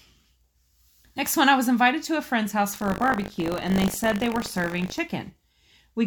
Next one, I was invited to a friend's house for a barbecue, and they said they were serving chicken. We